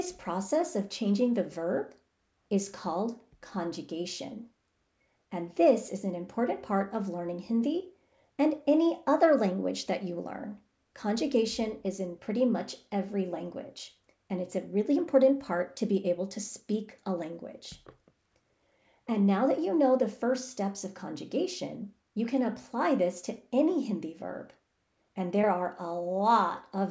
process of changing the verb is called conjugation and this is an important part of learning Hindi and any other language that you learn. Conjugation is in pretty much every language, and it's a really important part to be able to speak a language. And now that you know the first steps of conjugation, you can apply this to any Hindi verb. And there are a lot of